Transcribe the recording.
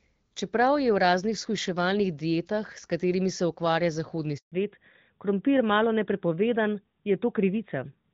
Čeprav je v raznih shujševalnih dietah, s katerimi se ukvarja zahodni svet, krompir malone prepovedan, je to krivica.